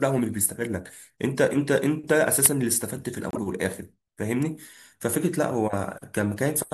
لا هو مش بيستغلك انت انت انت اساسا اللي استفدت في الاول والاخر فاهمني ففكرة لا هو كمكان صاحب